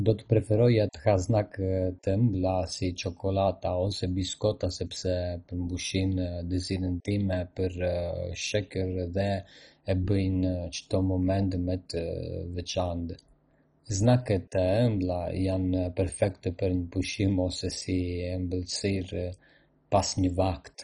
Do të preferoja të ha snack të ëmbla si çokollata ose biskota sepse përmbushin dëshirën time për sheqer dhe e bëjnë çdo moment më të veçantë. Snack-ët e ëmbla janë perfekte për një pushim ose si ëmbëlsirë pas një vakt.